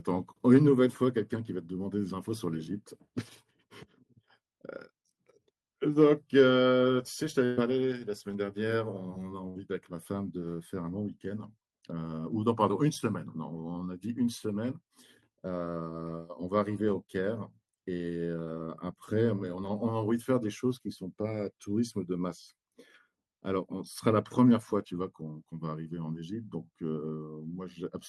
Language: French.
être encore une nouvelle fois quelqu'un qui va te demander des infos sur l'Égypte. Donc, euh, tu sais, je t'avais parlé la semaine dernière. On a envie avec ma femme de faire un long week-end. Euh, ou non, pardon, une semaine. Non, on a dit une semaine. Euh, on va arriver au Caire. Et euh, après, mais on a, on a envie de faire des choses qui ne sont pas tourisme de masse. Alors, on, ce sera la première fois, tu vois, qu'on qu'on va arriver en Égypte. Donc, euh, moi, j'ai